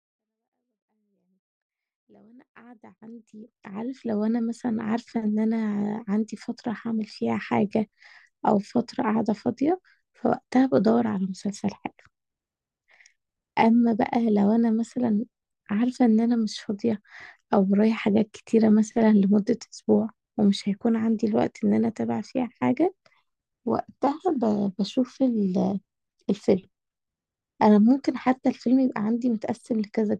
فانا بقى ببقى يعني لو انا قاعده عندي عارف لو انا مثلا عارفه ان انا عندي فتره هعمل فيها حاجه او فتره قاعده فاضيه فوقتها بدور على مسلسل حلو اما بقى لو انا مثلا عارفه ان انا مش فاضيه او ورايا حاجات كتيره مثلا لمده اسبوع ومش هيكون عندي الوقت ان انا اتابع فيها حاجه وقتها ب- بشوف ال- الفيلم انا ممكن حتى الفيلم يبقى عندي متقسم لكذا